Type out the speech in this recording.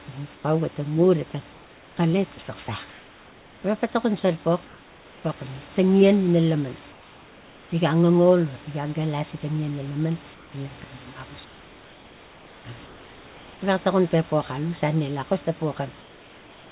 ta xau eta ngur eta xala etaa saxsax vexpe tokon so kain pox tang ngian ina laman riga ngangaul vo riga galasi tang lan lo laman gi lax emema avus pana. A vexape tokon pox alusa ne laxos ta pox ang